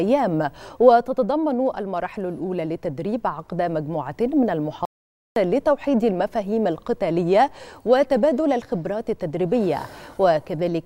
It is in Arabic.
أيام وتتضمن المراحل الأولى للتدريب عقد مجموعة من المحاضرات لتوحيد المفاهيم القتالية وتبادل تبادل الخبرات التدريبية وكذلك